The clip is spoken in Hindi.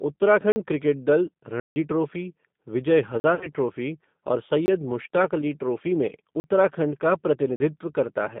उत्तराखंड क्रिकेट दल रणजी ट्रॉफ़ी, विजय हज़ारे ट्रॉफ़ी और सैयद मुश्ताक़ अली ट्रॉफ़ी में उत्तराखंड का प्रतिनिधित्व करता